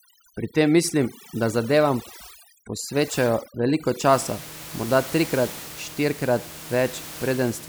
Pri tem mislim, da zadevam posvečajo veliko časa, morda trikrat, štirikrat več, preden